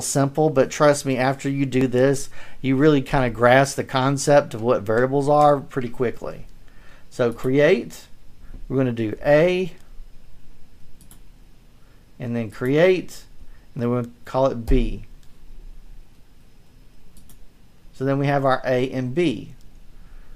simple, but trust me, after you do this, you really kind of grasp the concept of what variables are pretty quickly. So create, we're going to do A, and then create, and then we'll call it B. So then we have our A and B.